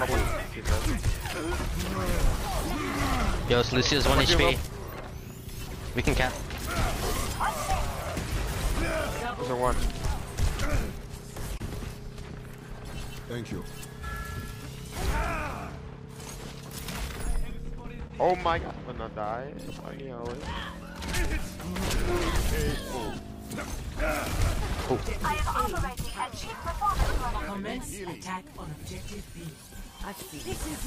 more. Yo, it's Lucio's 1 HP. We can cap. There's a 1. Thank you. Oh my god, I'm gonna die. Oh. I am operating at performance level. Commence attack on objective B. I see. This is